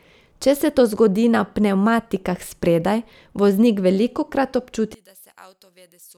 Če se to zgodi na pnevmatikah spredaj, voznik velikokrat občuti, da se avto vede